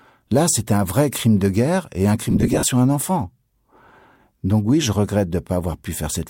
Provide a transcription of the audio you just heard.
Là, c'était un vrai crime de guerre et un crime de guerre sur un enfant. Donc oui, je regrette de ne pas avoir pu faire cette